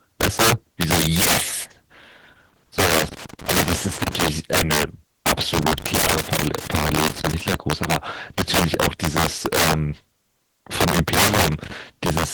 weißt du? Wie so, yes! Sowas. Aber das ist natürlich eine absolut klare Parallel Parallele zum Hitlergruß, aber natürlich auch dieses, ähm, vom Imperium. Dieses